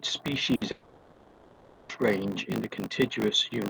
Species its range in the contiguous